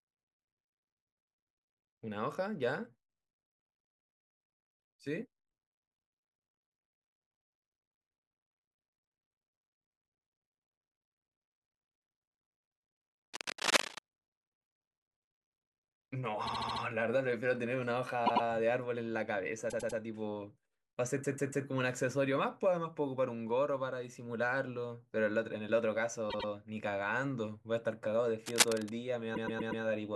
¿Una hoja? ¿Ya? ¿Sí? No, la verdad prefiero tener una hoja de árbol en la cabeza, tipo, va a ser como un accesorio más, pues además puedo ocupar un gorro para disimularlo, pero el otro, en el otro caso, ni cagando, voy a estar cagado de frío todo el día, me va a dar